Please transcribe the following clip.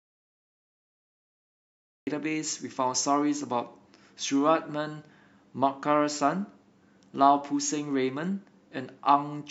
database we found stories about Suratman Markasan Lau Poo Seng Raymond and Ang